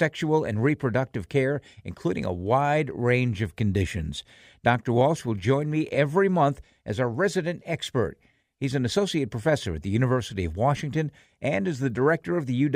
sexual and reproductive care, including a wide range of conditions. Dr. Walsh will join me every month as our resident expert. He's an associate professor at the University of Washington and is the director of the